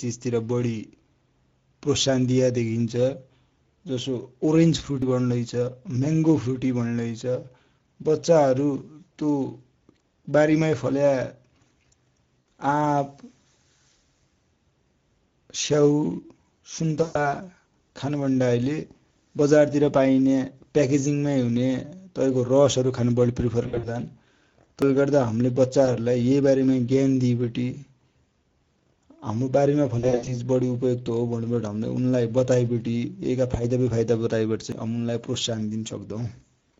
चिज तिर बडी प्रोत्साहन दिया देखिन्छ। जसो ओरेञ्ज फ्रुटी भन्याछ, म्याङो फ्रुटी भन्याछ । बच्चाहरु त्यो बारिमा फल्या आप, स्याउ, सुन्तला, खानु भन्दाले बजार तिर पाइने प्याकेजिङ तै को रस खानु बडी प्रिफर गर्दानु। ले गर्दा हमिले बच्चा हरु लाइ यै बारेमा ज्ञान दीबटी हमरो बारि मा फलेको चिज बडी उपयुक्त हो, भन्बटी हमिले उनलाइ बताइबटी यैका फाइदा बेफाइदा बताइबटि हम उन्लाइ प्रोत्साहन गर्सक्दौ ।